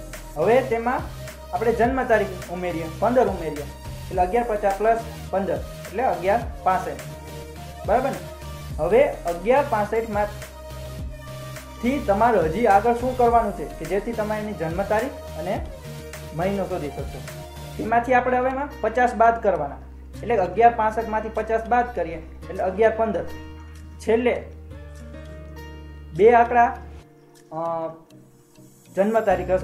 હવે તેમાં આપણે જન્મ તારીખ ઉમેરીએ પંદર ઉમેરીએ એટલે અગિયાર પચાસ પ્લસ પંદર એટલે અગિયાર પાસઠ બરાબર ને હવે અગિયાર પાસઠમાં થી તમારે હજી આગળ શું કરવાનું છે કે જેથી તમારી જન્મ તારીખ અને મહિનો શોધી શકશો એમાંથી આપણે હવે એમાં પચાસ બાદ કરવાના એટલે અગિયાર પાસઠમાંથી પચાસ બાદ કરીએ એટલે અગિયાર પંદર છેલ્લે બે આંકડા જન્મ તારીખ